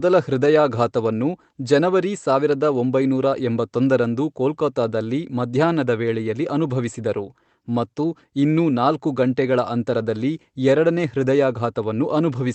ಮೊದಲ ಹೃದಯಾಘಾತವನ್ನು , ಜನವರಿ ಸಾವಿರದ ಒಂಬೈನೂರ ಎಂಬತ್ತೊಂದರಂದು ಕೋಲ್ಕತ್ತಾದಲ್ಲಿ ಮಧ್ಯಾಹ್ನದ ವೇಳೆಯಲ್ಲಿ ಅನುಭವಿಸಿದರು ಮತ್ತು ಇನ್ನೂ ನಾಲ್ಕು ಗಂಟೆಗಳ ಅಂತರದಲ್ಲಿ ಎರಡನೇ ಹೃದಯಾಘಾತವನ್ನು ಅನುಭವಿಸಿದರು.